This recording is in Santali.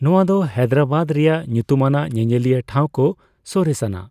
ᱱᱚᱣᱟ ᱫᱚ ᱦᱟᱭᱫᱨᱟᱵᱟᱫ ᱨᱮᱭᱟᱜ ᱧᱩᱢᱟᱱᱟᱜ ᱧᱮᱧᱮᱞᱤᱭᱟᱹ ᱴᱷᱟᱣ ᱠᱚ ᱥᱚᱨᱮᱥᱟᱱᱟᱜ ᱾